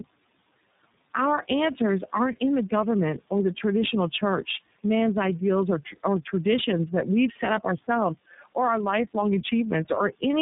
Our answers aren't in the government or the traditional church, man's ideals or, tr- or traditions that we've set up ourselves, or our lifelong achievements, or